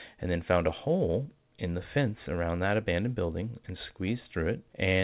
and then found a hole in the fence around that abandoned building and squeezed through it and